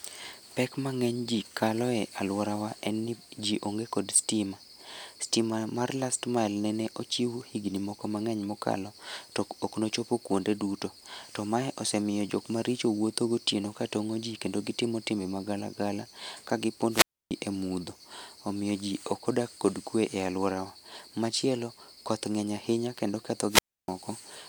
Pek mang'eny ji kaloe alworawa en ni ji onge kod stima. Stima mar last mile nene ochiw higni moko mang'eny mokalo to ok nochopo kuonde duto. To mae osemiyo jokmaricho wuotho gotieno katong'o ji kendo gitimo timbe magalagala ka giponde e mudho. Omiyo ji ok odak kod kwe e alworawa. Machielo, koth ng'eny ahinya kendo ketho gikmoko